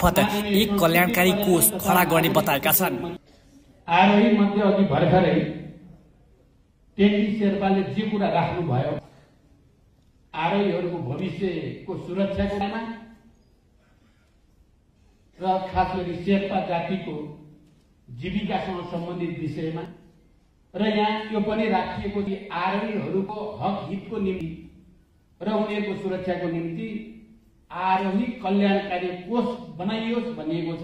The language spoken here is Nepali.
एक कल्याणकारी कोष खडा गर्ने बताएका छन् आरोही मध्ये अघि भर्खरै टेन्डी शेर्पाले जे कुरा राख्नुभयो आरोहीहरूको भविष्यको सुरक्षाको बारेमा र खास गरी शेर्पा जातिको जीविकासँग सम्बन्धित विषयमा र यहाँ यो पनि राखिएको कि आरोहीहरूको हक हितको निम्ति र उनीहरूको सुरक्षाको निम्ति आरोही कल्याणकारी कोष बनाइयोस् भनिएको